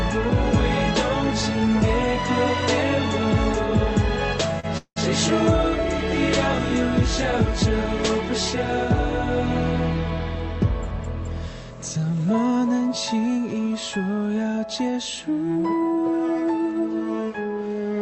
一定要笑着，我不想，怎么能轻易说要结束？